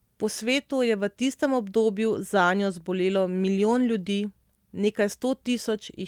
Po svetu je v tistem obdobju zanjo zbolelo milijon ljudi, nekaj sto tisoč jih